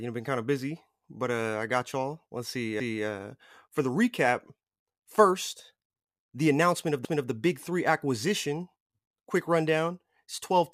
you know, been kind of busy, but uh, I got y'all. Let's see. Uh, for the recap, first, the announcement of the Big Three acquisition. Quick rundown. It's 12